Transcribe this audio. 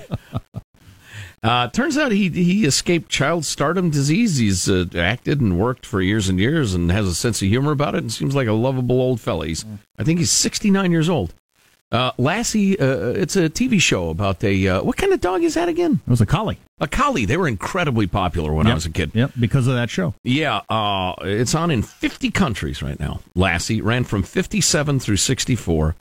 uh, turns out he he escaped child stardom disease. He's uh, acted and worked for years and years, and has a sense of humor about it, and seems like a lovable old fella. He's, mm. I think he's 69 years old. Uh, Lassie, uh, it's a TV show about a uh, what kind of dog is that again? It was a collie. A collie. They were incredibly popular when yep. I was a kid. Yep, because of that show. Yeah, uh, it's on in 50 countries right now. Lassie ran from 57 through 64.